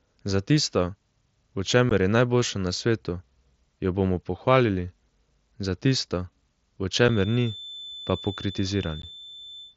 Za tisto, v čemer je najboljša na svetu, jo bomo pohvalili, za tisto, v čemer ni, pa pokritizirali.